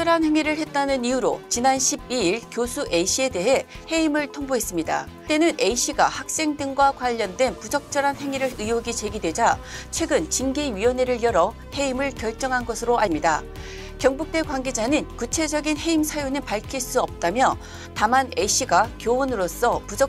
행위를 했다는 이유로 지난 12일 교수 A씨에 대해 해임을 통보했습니다. 경북대는 A씨가 학생 등과 관련된 부적절한 행위를 의혹이 제기되자 최근 징계위원회를 열어 해임을 결정한 것으로 알려졌습니다. 경북대 관계자는 구체적인 해임 사유는 밝힐 수 없다며 다만 A씨가 교원으로서